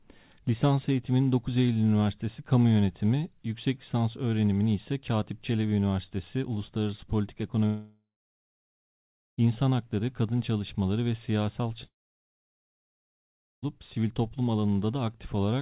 Lisans eğitimini 9 Eylül Üniversitesi Kamu Yönetimi, yüksek lisans öğrenimini ise Katip Çelebi Üniversitesi Uluslararası Politik Ekonomi insan hakları, kadın çalışmaları ve siyasal olup sivil toplum alanında da aktif olarak